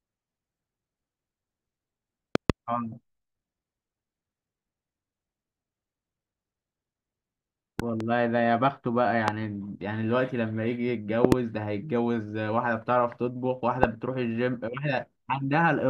آه. والله ده يا بخته بقى يعني يعني دلوقتي لما يجي يتجوز ده هيتجوز واحدة بتعرف تطبخ واحدة بتروح الجيم واحدة عندها